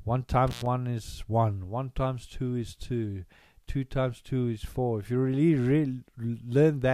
One times one is one. One times two is two. Two times two is four. If you really, really learn